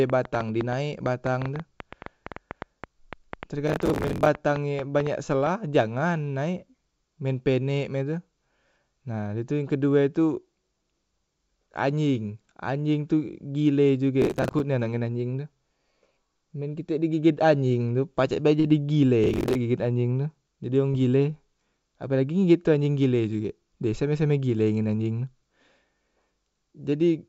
batang di naek batang tu, tergantong men batangnye banyak selah jangan naek men pendek mak itu. Nah dah tu yang kuduek tu anjeng, anjeng tu gilek jugek takot nyan angan anjeng tu, men kitek digeget anjeng tu pacak be jadi gile kitek digeget anjeng tu, jadi wong gile apelagi geget tu anjeng gile jugek deh same- same gile ngan anjeng tu, jadi